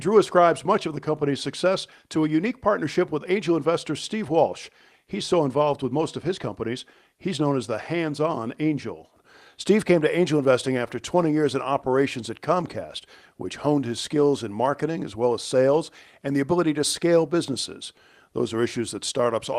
Drew ascribes much of the company's success to a unique partnership with angel investor Steve Walsh. He's so involved with most of his companies, he's known as the hands on angel. Steve came to angel investing after 20 years in operations at Comcast, which honed his skills in marketing as well as sales and the ability to scale businesses. Those are issues that startups